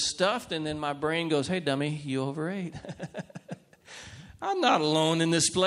stuffed, and then my brain goes, Hey, dummy, you overate. I'm not alone in this